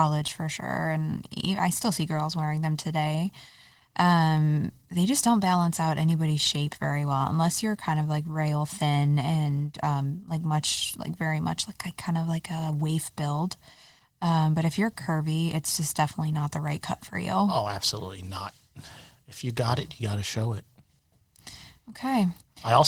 college for sure. And I still see girls wearing them today. Um, they just don't balance out anybody's shape very well unless you're kind of like rail thin and um, like much, like very much like kind of like a waif build. Um, but if you're curvy, it's just definitely not the right cut for you. Oh, absolutely not. If you got it, you got to show it. Okay. I